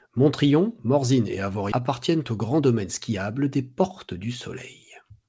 Montriond, Morzine et Avoriaz appartiennent au grand domaine skiable des Portes du Soleil.